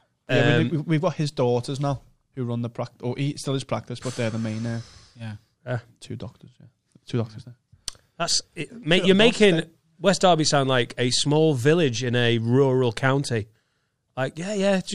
yeah, um, we, have we, got his daughters now who run the practice, or he still his practice, but they're the main, uh, yeah. yeah, two doctors. Yeah. Two doctors there. That's it, mate. You're making West Derby sound like a small village in a rural county. Like, yeah, yeah. You